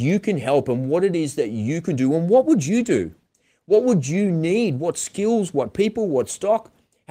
you can help and what it is that you can do and what would you do? What would you need? What skills, what people, what stock?